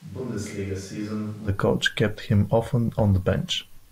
Bundesliga season the coach kept him often on the bench.